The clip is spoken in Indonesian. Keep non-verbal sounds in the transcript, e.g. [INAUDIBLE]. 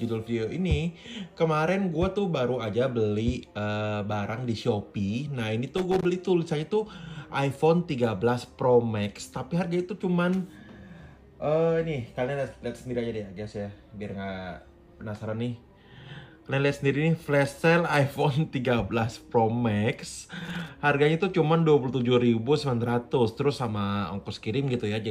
judul video ini Kemarin gue tuh baru aja beli uh, barang di Shopee Nah ini tuh gue beli tulisannya tuh iPhone 13 Pro Max Tapi harga itu cuman uh, Ini, kalian lihat, sendiri aja deh guys ya Biar gak penasaran nih kalian sendiri ini flash sale iPhone 13 [LAUGHS] Pro Max harganya itu cuma 27.900 terus sama ongkos kirim gitu ya